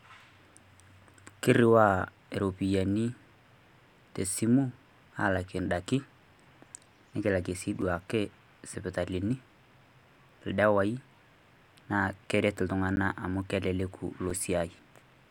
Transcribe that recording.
Kirriwaa iropiyiani te esimu aalakie indaiki nikilaki sii duake isipitalini, ildawai naa keret iltung'anak amu keleleku ilo siaai